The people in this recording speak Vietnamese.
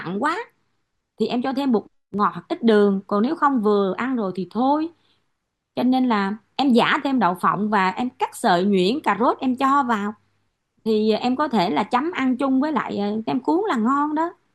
mặn quá thì em cho thêm bột ngọt hoặc ít đường còn nếu không vừa ăn rồi thì thôi cho nên là em giả thêm đậu phộng và em cắt sợi nhuyễn cà rốt em cho vào thì ờ, em có thể là chấm ăn chung với lại ờ, nem cuốn là ngon đó